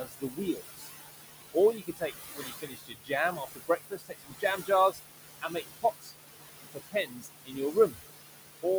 as the wheels. Or you could take, when you finished your jam after breakfast, take some jam jars and make pots for pens in your room. Or